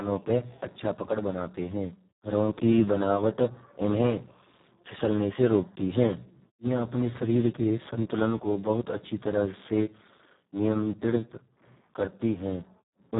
पर अच्छा पकड़ बनाते हैं। घरों के बनावट इन्हें फिसलाने से रोकते हैं। या अपने शरीर के संतुलन को बहुत अच्छी तरह से नियंत्रित करती हैं।